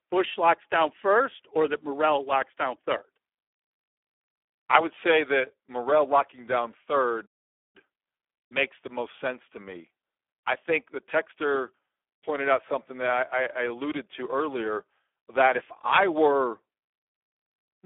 Busch locks down first or that Morel locks down third? I would say that Morel locking down third makes the most sense to me. I think the texter pointed out something that I, I alluded to earlier that if I were